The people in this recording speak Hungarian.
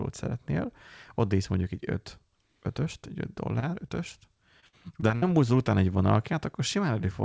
szeretnél, ott is mondjuk egy 5 öt, ötöst, egy 5 öt dollár ötöst, de ha nem búzol utána egy vonalkát, akkor simán